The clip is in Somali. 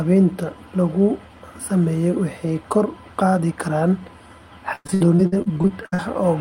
uhabaynta lagu sameeyay waxay kor u qaadi karaan xasiloonida guud ahaan